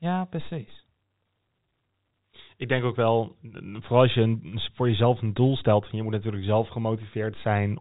Ja, precies. Ik denk ook wel, vooral als je een, voor jezelf een doel stelt, je moet natuurlijk zelf gemotiveerd zijn